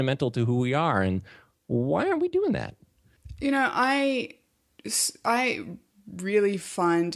fundamental to who we are. And why aren't we doing that? You know, I, I really find